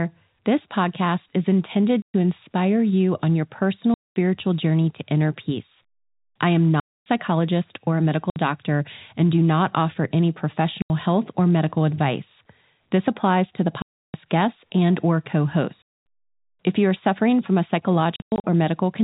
This podcast is intended to inspire you on your personal spiritual journey to inner peace. I am not psychologist or a medical doctor and do not offer any professional health or medical advice. This applies to the podcast guests and or co-hosts. If you are suffering from a psychological or medical